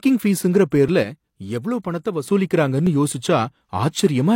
ஃபீசுங்கர பேருல எவ்ளோ பணத்த வசூலிக்கறாங்கனு யோசிச்சா ஆச்சரியமா